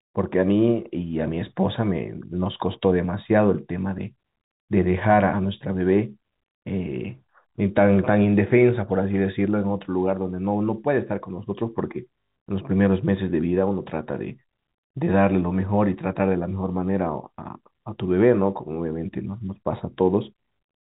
porque a mí y a mi esposa me, nos costó demasiado el tema de de dejar a nuestra bebé eh, tan, tan indefensa, por así decirlo, en otro lugar donde no, no puede estar con nosotros porque en los primeros meses de vida uno trata de, de darle lo mejor y tratar de la mejor manera a, a tu bebé, ¿no? Como obviamente nos, nos pasa a todos,